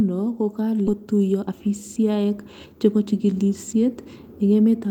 no ko kale kotuiyo ak afisaiyek chebo chikilisyet eng emet